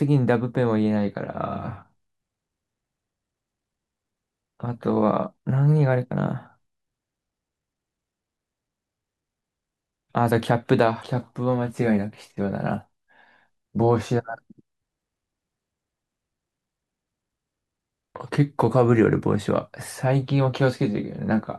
的にダブペンは言えないから。あとは、何があれかな。あ、あとキャップだ。キャップは間違いなく必要だな。帽子だな。結構被るよ、俺、帽子は。最近は気をつけてるけどね。なん